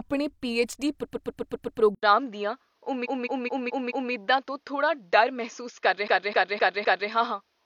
ਆਪਣੇ PhD. Programme ਦੀਆਂ ਉਮੀਦਾਂ ਤੋਂ ਥੋੜ੍ਹਾ ਡਰ ਮਹਿਸੂਸ ਕਰ ਰਿਹਾ ਹਾਂ।